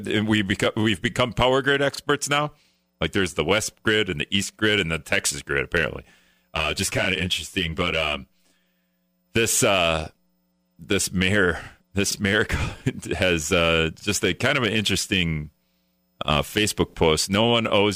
we become we've become power grid experts now. Like there's the West grid and the East grid and the Texas grid apparently. Uh, just kind of interesting, but um, this uh, this mayor this mayor has uh, just a kind of an interesting uh, Facebook post. No one owes